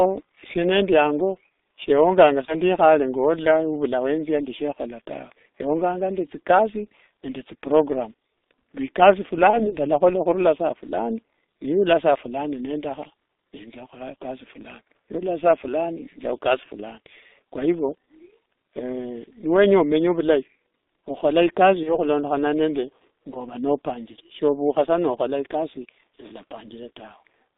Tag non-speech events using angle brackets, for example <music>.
Kho esie nindi ango sewonganga nindikhale <unintelligible> wethia tawe wonganga nende thikasi nende thiprogram. Mbu ikasi fulani ndalakhola hurura isaa fulani nithia khukasi fulani hurura khukasi fulani nithia khukasi fulani kwa ivo ni <hesitation> niwenya omenye vulai, okhole ikasi khulondekhana nende ova nopangire. Sovhusa sa nokhola ikasi yalanopangire tawe.